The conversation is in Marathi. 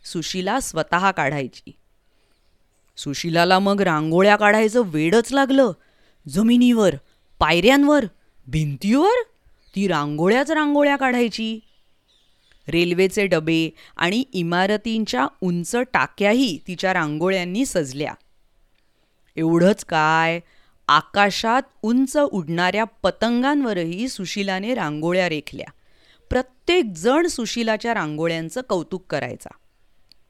सुशीला स्वतः काढायची सुशिलाला मग रांगोळ्या काढायचं वेडच लागलं जमिनीवर पायऱ्यांवर भिंतीवर ती रांगोळ्याच रांगोळ्या काढायची रेल्वेचे डबे आणि इमारतींच्या उंच टाक्याही तिच्या रांगोळ्यांनी सजल्या एवढंच काय आकाशात उंच उडणाऱ्या पतंगांवरही सुशिलाने रांगोळ्या रेखल्या प्रत्येकजण सुशिलाच्या रांगोळ्यांचं कौतुक करायचा